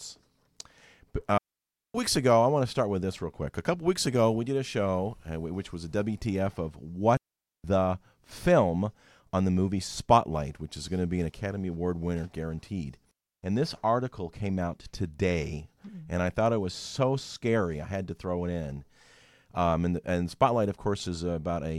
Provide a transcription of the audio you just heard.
weeks ago, I want to start with this real quick. A couple weeks ago, we did a show, uh, which was a WTF of What the Film on the movie Spotlight, which is going to be an Academy Award winner guaranteed. And this article came out today, hmm. and I thought it was so scary, I had to throw it in. Um, and, and Spotlight, of course, is about a